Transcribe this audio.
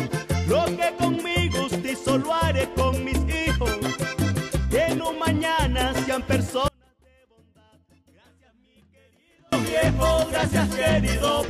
Lo que conmigo si solo haré con mis hijos. Que en un mañana sean personas viejo, gracias querido